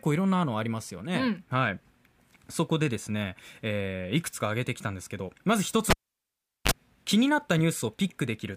構いろんなのありますよね、うん、はいそこでですね、えー、いくつか挙げてきたんですけどまず一つ気になったニュースをピックできる